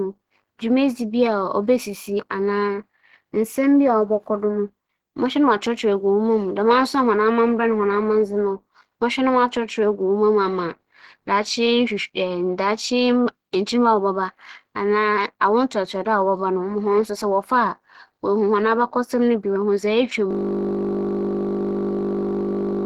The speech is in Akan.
ho. ͻtͻ do ebien, mobͻhwɛ mbrɛ wosi wͻyɛ hͻn edziban si fa na kwan a wͻfa do kyɛ nsa ma hͻn ho na kwan a wͻfa do